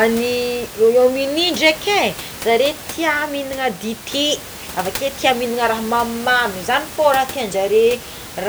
Any Royaume Uni draiky zare tia minana dite avakeo tia minana raha mamimamy zagny fogna raha tianjare é